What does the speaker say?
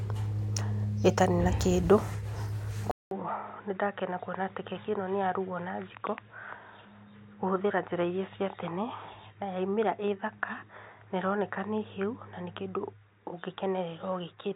ĩtarĩ na kĩndũ na kwoguo nĩ ndakena kwona atĩ nĩ ya rugwo na jiko, kũhũthĩra njĩra iria cia tene na yaumĩra wega nĩroneka nĩ hiũ na kĩndũ ũngĩkĩnerera ũgĩkĩrĩa.